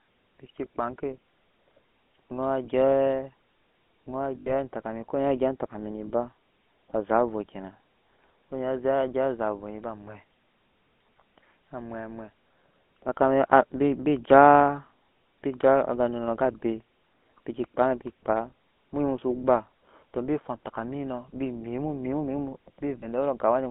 bi kpaa ke ojɔɔ wai gyɛp takami koony wa yep takamin ba azat avoo kena ko nyi wa gyɛp azat ovoni ba mwe saka mwe mwe naka bibi jaa bi jaa aga jonjon nɔ bi mwe ga beh bike kpaa bi koaa mu nyi mu so gbatobi fu ataka mi bino bi mipa muno mip mu ni bi vɛɛ gawa je